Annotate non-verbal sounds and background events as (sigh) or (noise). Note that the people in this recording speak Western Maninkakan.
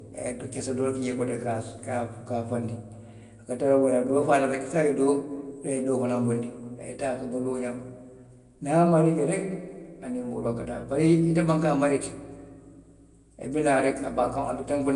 a ye kese doo bi jee koteke ka a faandi (unintelligible) i se a je a ye doo baa to fanaŋ bondi a ye taa (unintelligible) wo ñaama niŋ a ye a maarii je rek aniŋ boroo ka taa bari niŋ ite maŋ ke a maarii ti, i bi naa a be tenkuŋ